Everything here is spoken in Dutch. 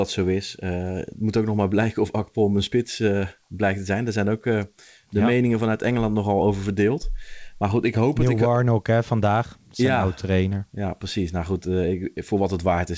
dat zo is. Eh, het moet ook nog maar blijken of Akpom mijn spits eh, blijkt te zijn. Er zijn ook eh, de meningen vanuit Engeland nogal over verdeeld. Maar goed, ik hoop dat het. Ik... Warnock hè, vandaag, zijn ja. trainer. Ja, precies. Nou goed, ik, voor wat het waard is.